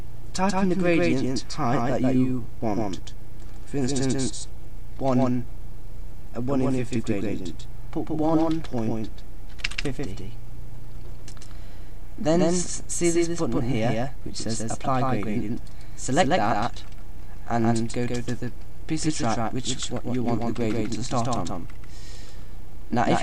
Type in the gradient height that you want. For instance, 1, a 1 in 50 gradient. Put 1.50. Then see this button here, which says apply gradient, select that and go to the piece of track which what you want the gradient to start on. Now